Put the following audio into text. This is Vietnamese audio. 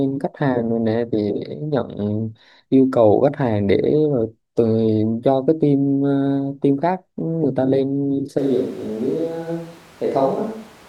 bên khách hàng rồi nè thì để nhận yêu cầu khách hàng để rồi từ cho cái team ờ, team khác người ta lên xây dựng cái ờ, hệ thống á